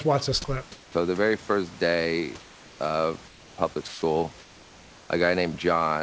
watch this clip. So, the very first day of public school, a guy named John